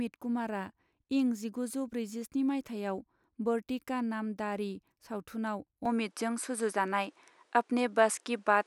अमित कुमारा इं जिगुजौ ब्रैजिस्नि माइथायाव बढ़ती का नाम दाढ़ी सावथुनाव अमितजों सुजुजानाय अपने बस कि बात